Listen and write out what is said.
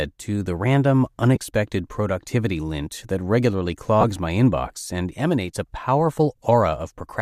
to the random, unexpected productivity lint that regularly clogs my inbox and emanates a powerful aura of